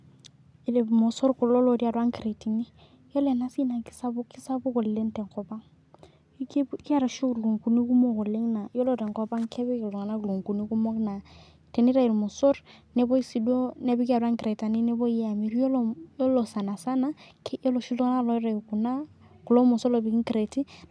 Irmosor kulo lotii atua cretin ,ore enasiai naa kisapuk oleng tenkopang, kiata oshi ilukunguni kumok oleng naa teniutau irmosor nepiki atua cretin nepuoi amiraki iltunganak lotii